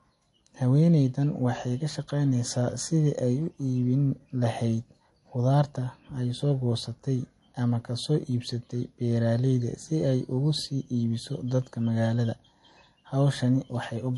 Haweeneydan waxay ka shaqaynaysaa sidii ay u iibin lahayd khudaarta ay soo goostay ama ka soo iibsatay beeraleyda si ay ugu sii iibiso dadka magaalada. Hawshaasi waxay u